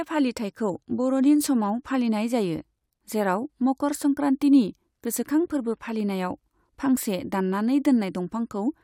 फालिथायखौ बर'दिन समाव फालिनाय जायो, जेराव मकर संक्रान्तिनि गोसोखां फोर्बो फालिनायाव फांसे दाननानै दोननाय दंफांखौ